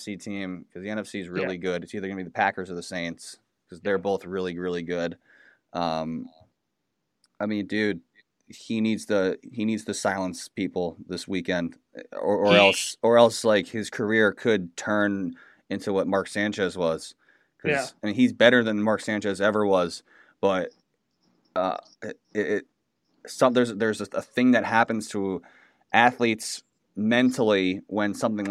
team because the NFC is really yeah. good. It's either going to be the Packers or the Saints because they're both really, really good. Um, I mean, dude, he needs to he needs to silence people this weekend, or, or else or else like his career could turn into what Mark Sanchez was. Because yeah. I mean, he's better than Mark Sanchez ever was, but uh, it, it some there's there's a, thing that happens to athletes mentally when something